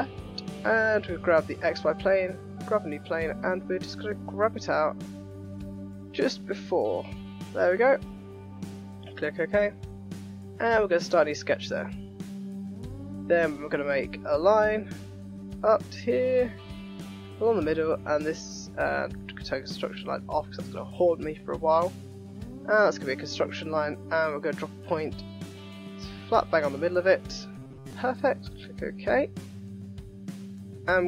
and we'll grab the XY plane, gravity plane and we're just going to grab it out just before. There we go. Click OK. And we're going to start a new sketch there. Then we're going to make a line up to here, along the middle, and this uh, take a construction line off because that's going to haunt me for a while. And that's going to be a construction line, and we're going to drop a point flat bang on the middle of it. Perfect. Click OK. And